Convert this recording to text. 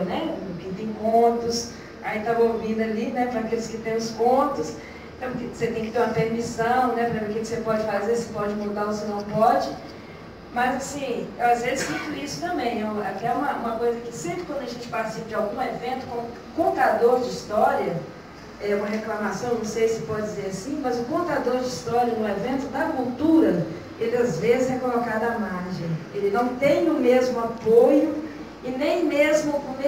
né? Porque tem contos, aí estava ouvindo ali, né? Para aqueles que têm os contos, então você tem que ter uma permissão, né? Para ver o que você pode fazer, se pode mudar ou se não pode. Mas assim, eu às vezes sinto isso também. Eu, é uma, uma coisa que sempre quando a gente participa de algum evento com contador de história, é uma reclamação, não sei se pode dizer assim, mas o contador de história no evento da cultura, ele às vezes é colocado à margem. Ele não tem o mesmo apoio e nem mesmo o